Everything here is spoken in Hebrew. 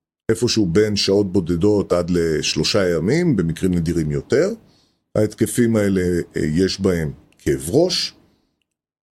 איפשהו בין שעות בודדות עד לשלושה ימים, במקרים נדירים יותר. ההתקפים האלה, אה, יש בהם כאב ראש.